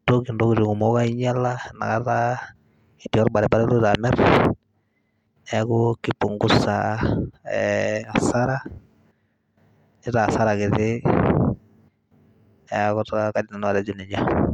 meitoki intokiting' kumok ainyela inakata itii olbaribara iloito amir. neaku keipungusa hasara neitaa hasara kiti.